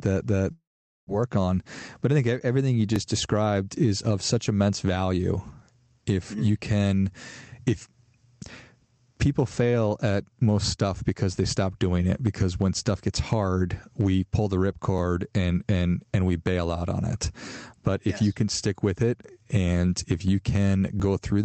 that that work on. But I think everything you just described is of such immense value if mm-hmm. you can if people fail at most stuff because they stop doing it because when stuff gets hard we pull the ripcord and and and we bail out on it but yes. if you can stick with it and if you can go through